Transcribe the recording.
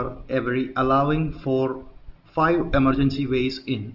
every allowing for five emergency ways in.